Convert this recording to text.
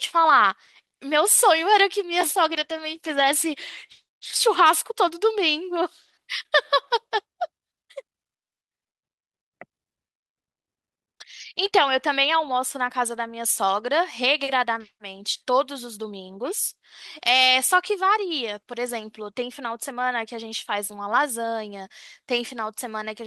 te falar, meu sonho era que minha sogra também fizesse churrasco todo domingo. Então, eu também almoço na casa da minha sogra, regradamente, todos os domingos. É, só que varia. Por exemplo, tem final de semana que a gente faz uma lasanha, tem final de semana que a